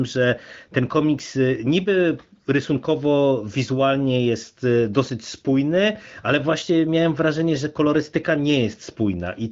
że ten komiks niby rysunkowo, wizualnie jest dosyć spójny, ale właśnie miałem wrażenie, że kolorystyka nie jest spójna i